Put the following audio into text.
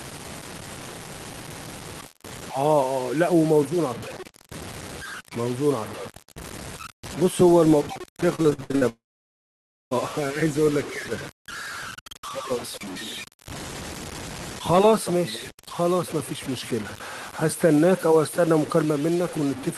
اه اه لا وموزون على الطاوله موزون على الطاوله بص هو الموضوع يخلص بينا اه عايز اقول لك كده خلاص ماشي خلاص ماشي خلاص مفيش مشكلة هستناك او استنى مكالمة منك ونتفق